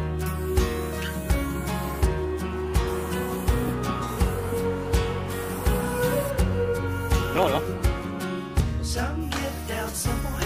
No, no.